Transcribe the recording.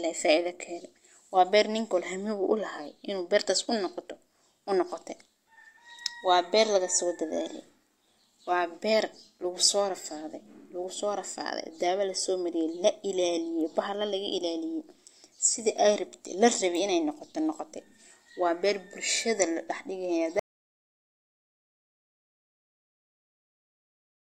la faiido ka heli waa beer ningkii hore hambuhu la hay inuu beertas u noqoto u noqote waa beer laga soo daddeeliyay waa beer lagu soo rafaaday lagu soo rafaaday daawo la soo miriyay la ilaaliyay bahla laga ilaaliyay. Sida ay rabti la rabi inay noqoto noqote waa beer bulshada la dhexi gaynaa